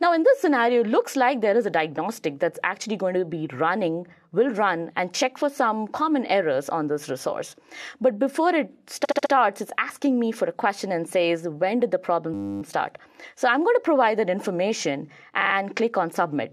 Now, in this scenario, looks like there is a diagnostic that's actually going to be running, will run, and check for some common errors on this resource. But before it starts, it's asking me for a question and says, when did the problem start? So I'm going to provide that information and click on submit.